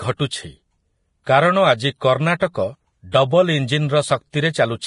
ଘଟୁଛି କାରଣ ଆଜି କର୍ଣ୍ଣାଟକ ଡବଲ୍ ଇଞ୍ଜିନ୍‌ର ଶକ୍ତିରେ ଚାଲୁଛି